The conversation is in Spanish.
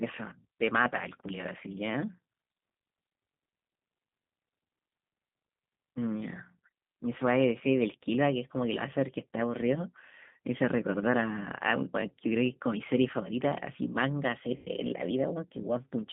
eso. Te mata el culiao así, ¿ya? Ya. Eso va a decir del Killua, que es como que lo hace ver que está aburrido. Ese recordar a, a bueno, yo creo que es como mi serie favorita, así manga, serie en la vida, weón, que One Punch